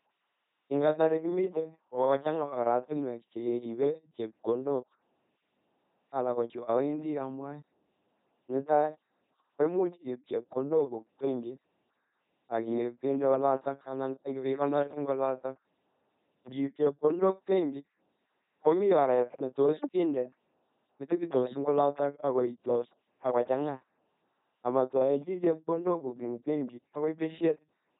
en kasari kimiten kokokochanga oratinwek chekeriben chepkondok alak ko chu owendi amwae neta koimuch ib chepkondok kuk benkit akibinde olotok anan ikipikonor en olotok ngip chepkondok benki komi oret netos inde kotebitos en olotok akoitos akochangaa amotwoe chi chepkondok en benki akoi beshet